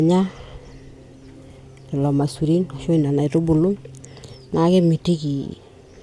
naanya lelo masurin ashu nena aitubulu naa kemitiki